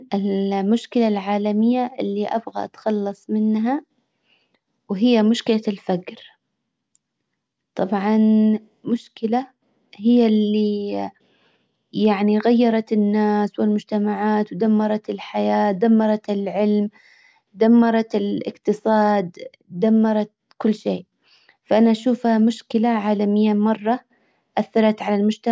المشكلة العالمية اللي ابغى اتخلص منها وهي مشكلة الفجر. طبعا مشكلة هي اللي يعني غيرت الناس والمجتمعات ودمرت الحياة دمرت العلم دمرت الاقتصاد دمرت كل شيء. فانا اشوفها مشكلة عالمية مرة اثرت على المجتمع